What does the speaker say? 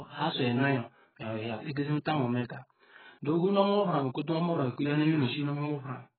awua nu yor kpei ke se mu utai wonu. Dli oho nu